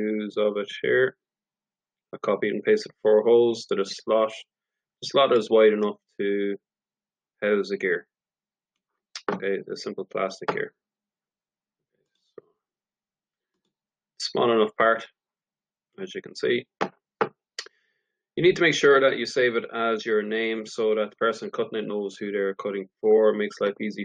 views of it here. I copied and pasted four holes to the slot. The slot is wide enough to house a gear. Okay, a simple plastic gear. Small enough part, as you can see need to make sure that you save it as your name so that the person cutting it knows who they're cutting for, makes life easy